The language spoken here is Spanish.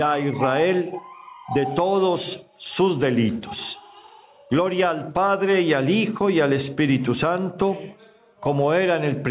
a Israel de todos sus delitos. Gloria al Padre y al Hijo y al Espíritu Santo, como era en el